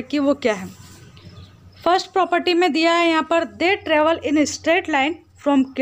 की वो क्या है फर्स्ट प्रॉपर्टी में दिया है यहाँ पर they travel in straight line from